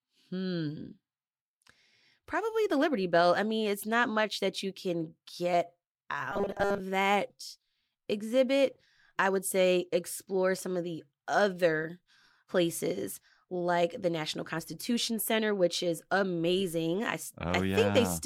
Hmm. Probably the Liberty Bell. I mean, it's not much that you can get out of that exhibit, I would say explore some of the other places like the National Constitution Center, which is amazing. I, oh, I yeah. think they still